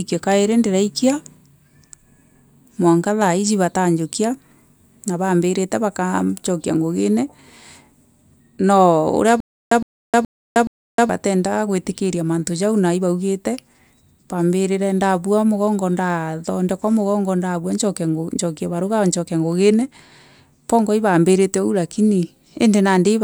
mbikie kairi ndiraikia mwanka thaiiji batanjukia na ba mbirite bancokia ngugine no uria bateendaga gutikiria mantu jau na ibaugiite baambirire ndabu mugongo ndathoneokwa mugongo ndabua ncookee baruga ncooke, ngugine boongwa ibaambirite au indi nandi